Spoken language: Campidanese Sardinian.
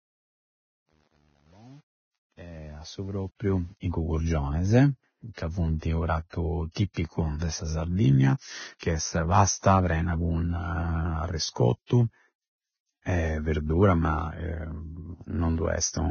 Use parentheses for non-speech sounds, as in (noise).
esti u prattu meda meda bou. (hesitation) A su propriu i cugurgiones ca funti uprattu tipicu de sa Sardegna che è sa pasta prena cu arrescottu e verdura ma non du esti